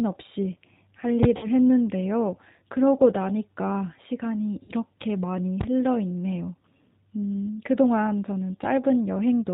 정신없이 할 일을 했는데요. 그러고 나니까 시간이 이렇게 많이 흘러 있네요. 음, 그동안 저는 짧은 여행도